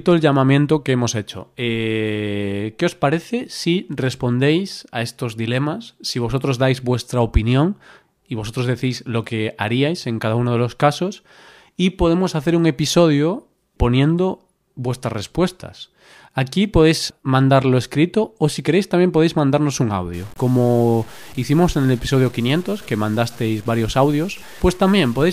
el llamamiento que hemos hecho. Eh, ¿Qué os parece si respondéis a estos dilemas? Si vosotros dais vuestra opinión y vosotros decís lo que haríais en cada uno de los casos. Y podemos hacer un episodio poniendo vuestras respuestas. Aquí podéis mandarlo escrito o si queréis también podéis mandarnos un audio. Como hicimos en el episodio 500, que mandasteis varios audios, pues también podéis